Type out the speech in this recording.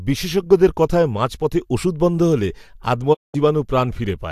বিশেষজ্ঞদের কথায় মাঝ, পথে, ওষুধ বন্ধ হলে, আধমরা জীবাণু প্রাণ ফিরে পায়